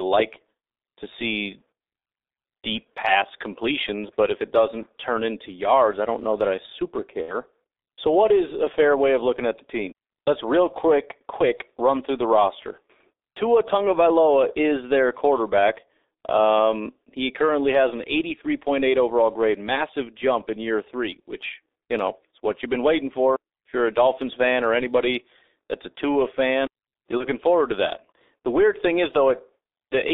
like to see deep pass completions, but if it doesn't turn into yards, I don't know that I super care. So what is a fair way of looking at the team? Let's real quick quick run through the roster. Tua Tagovailoa is their quarterback. Um, he currently has an 83.8 overall grade, massive jump in year three, which, you know, it's what you've been waiting for. If you're a Dolphins fan or anybody that's a Tua fan, you're looking forward to that. The weird thing is, though, it, the